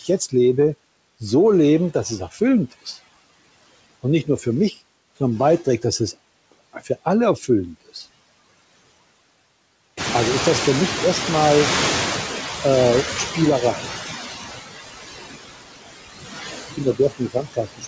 jetzt lebe, so leben, dass es erfüllend ist? Und nicht nur für mich, sondern beiträgt, dass es für alle erfüllend ist. Also ist das für mich erstmal äh, Spielerei. Die Kinder dürfen im Sandkasten spielen